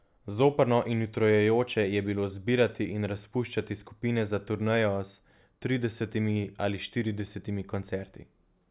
Zoprno in utrujajoče je bilo zbirati in razpuščati skupine za turnejo s tridesetimi ali štiridesetimi koncerti.